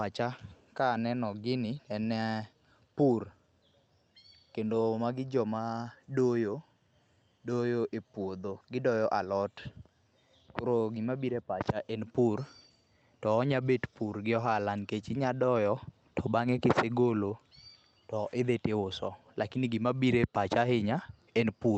pacha kaneno gini en eeh, pur kendo magi joma doyo ,doyo e puodho, gidoyo alot. Koro gima biro e pacha en pur to onya bet pur gi ohala nikech inya doyo to bange kisegolo to idhi tiuso lakini gima biro e pacha ahinya en pur.